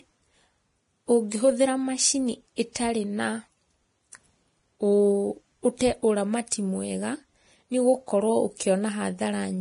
ũngĩhũthĩra macini ĩtarĩ ũramati mwega nĩ ũgũkorwo ũkiona hathara